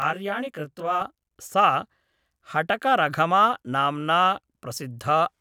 कार्याणि कृत्वा सा हटकारघमा नाम्ना प्रसिद्धा